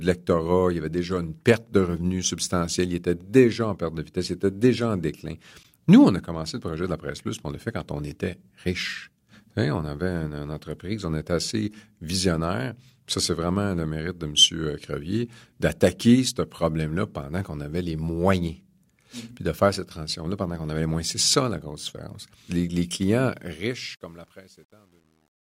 lectorat, il y avait déjà une perte de revenus substantielle, il était déjà en perte de vitesse, il était déjà en déclin. Nous, on a commencé le projet de la presse plus, on l'a fait quand on était riche. Hein, on avait une, entreprise, on était assez visionnaire. Ça, c'est vraiment le mérite de M. Euh, Crevier d'attaquer ce problème-là pendant qu'on avait les moyens. Mm-hmm. Puis de faire cette transition-là pendant qu'on avait les moyens. C'est ça la grosse différence. Les, clients riches, comme la presse était en 2010,